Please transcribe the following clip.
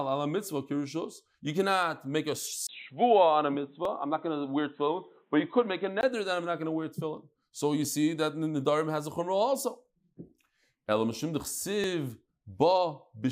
ala mitzvah kirushos. You cannot make a shvua on a mitzvah. I'm not going to wear tefillin, but you could make a neder that I'm not going to wear tefillin. So you see that the Nidarim has a chumrah also. Elamashim d'chsiv ba